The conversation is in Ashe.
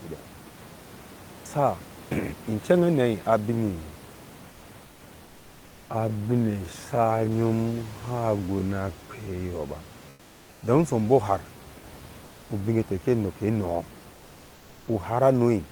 deya sha chenengho ne abinge abinge sha nyom ha guna kpeyɔɔ ba don som bɔɔ har ubinge tɛɛ kɛ ŋnok kɛ noɔ u har ha noi